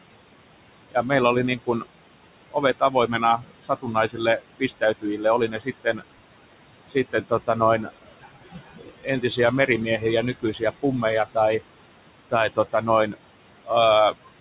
Ja meillä oli niin kuin ovet avoimena satunnaisille pistäytyjille, oli ne sitten, sitten tota noin, äh, entisiä merimiehiä ja nykyisiä pummeja tai, tai tota noin, ää, äh,